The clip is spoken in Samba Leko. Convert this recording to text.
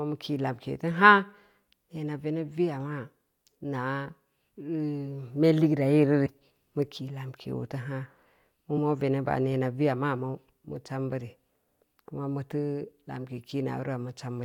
mu kii lamke teu haa neena veneb vi’a maa naa’ hmm mel legeura yee reu mu ki lamke oo teu haa, mu mo’ veneb ba neena vi’a ma mu mu chawbu re, mu teu lamke kina ran mu chambu